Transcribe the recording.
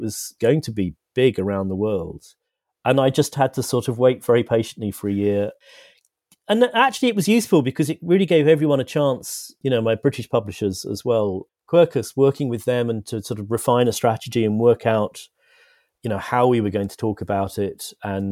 was going to be big around the world and i just had to sort of wait very patiently for a year and actually it was useful because it really gave everyone a chance you know my british publishers as well Quercus working with them and to sort of refine a strategy and work out you know how we were going to talk about it and